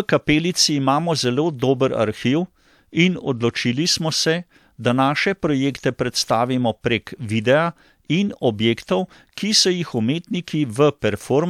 Kapelici imamo zelo dober arhiv in odločili smo se, da naše projekte predstavimo prek videa in objektov, ki so jih umetniki v performansu